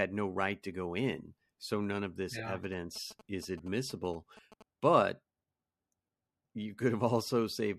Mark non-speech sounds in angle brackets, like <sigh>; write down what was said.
had no right to go in. So none of this yeah. evidence is admissible. But you <laughs> could have also saved